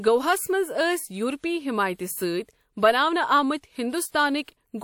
گوواہس منز ٲسۍ یورپی حمایتہ سۭتۍ بناونہٕ آمٕتۍ ہندوستانٕكۍ